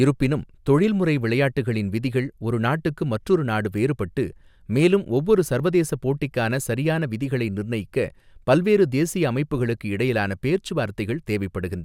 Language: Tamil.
இருப்பினும், தொழில்முறை விளையாட்டுகளின் விதிகள் ஒரு நாட்டுக்கு மற்றொரு நாடு வேறுபட்டு, மேலும் ஒவ்வொரு சர்வதேச போட்டிக்கான சரியான விதிகளை நிர்ணயிக்க பல்வேறு தேசிய அமைப்புகளுக்கு இடையிலான பேச்சுவார்த்தைகள் தேவைப்படுகின்றன.